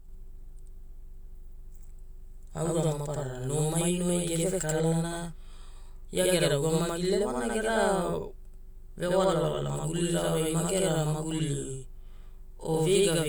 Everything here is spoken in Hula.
Aura maparara no maino ai geve kalana. Ia gera ugamagi, lewana gera ve walawala magulira aorai magera maguli o veiga